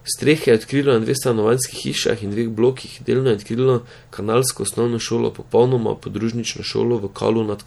Strehe je odkrilo na dveh stanovanjskih hišah in dveh blokih, delno je odkrilo kanalsko osnovno šolo, popolnoma podružnično šolo v Kalu nad